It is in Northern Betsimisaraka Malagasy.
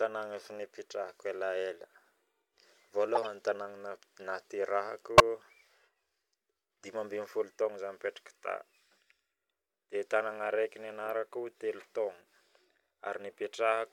tanagna efa nipetrahako elaela: voalohany tanagna niterahako dimy ambin'ny folo zaho nipetraka tao dia tanagna araiky nianarako telo taogno ary nipetrahako